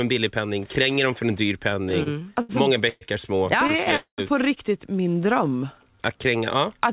en billig penning, kränger dem för en dyr penning. Mm. Alltså, Många bäckar små. Ja. Det är på riktigt min dröm. Att kränga, ja. Att